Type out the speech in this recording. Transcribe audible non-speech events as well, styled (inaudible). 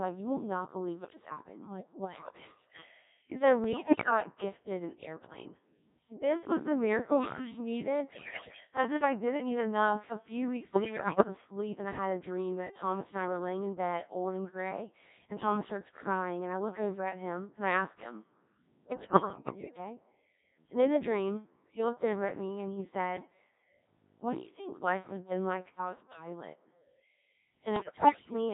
like, You will not believe what just happened. I'm like, What happened? (laughs) He said, We just got gifted an airplane. This was the miracle (laughs) I needed as if I didn't need enough, a few weeks later I was asleep and I had a dream that Thomas and I were laying in bed, old and gray, and Thomas starts crying and I look over at him and I ask him, "What's wrong? Are you okay?" And in the dream, he looked over at me and he said, "What do you think life would have been like if I was a pilot?" and it crushed me